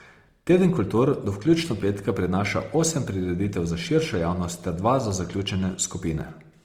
Teden kultur do vključno petka prinaša osem prireditev za širšo javnost ter dva za zaključene skupine.